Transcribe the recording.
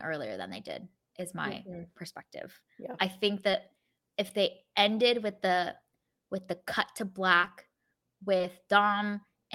earlier than they did is my mm-hmm. perspective. Yeah. I think that if they ended with the with the cut to black with Dom